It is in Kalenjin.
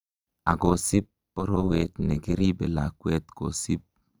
akosib borowet nekoribe lakwet kosib